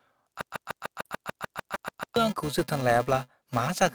आंखौ जोथोन लायाब्ला मा